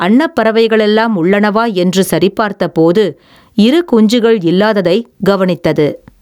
அன்னப்பறவைகளெல்லாம் உள்ளனவா, என்று சரிபார்த்தப்போது, இரு குஞ்சுகள் இல்லாததை கவனித்தது.